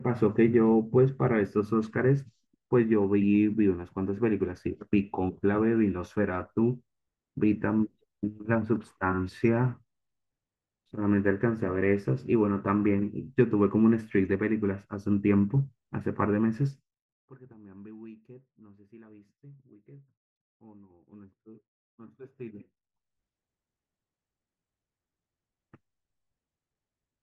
pasó que yo, pues para estos Óscares, pues yo vi, vi unas cuantas películas, sí. Vi Cónclave, vi Nosferatu, vi también La Substancia, Solamente alcancé a ver esas. Y bueno, también yo tuve como un streak de películas hace un tiempo, hace par de meses, porque también vi Wicked. No sé si la viste, Wicked, o no, o no es tu, no es tu estilo.